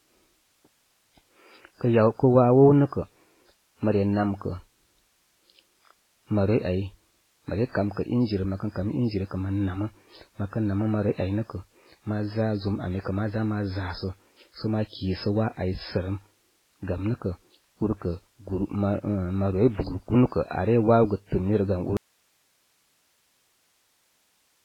Kə yaw, kə waa wow, nə kə’ mə re nam kə maroroi ay mə rey kam kə̀ ingi rə. Mə kən kami ingi rə, kə mən namə. Məkən namə maroroi āy nə’ kə’ ma ʒa ʒum amí kə ma ʒa ma ʒa sə, sə ma kisə wa áy sərəm. Gam nə’ kə̀ úr kə̍, gùr, mar əh maroroi, bur kunu kə̀ aa rey wawo gə tɨmni rə, gam úr